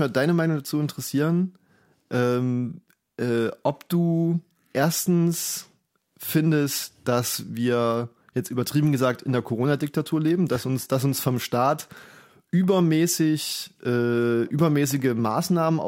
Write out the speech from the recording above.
mal deine Meinung dazu interessieren, ähm, äh, ob du erstens findest, dass wir jetzt übertrieben gesagt in der Corona-Diktatur leben, dass uns, dass uns vom Staat übermäßig, äh, übermäßige Maßnahmen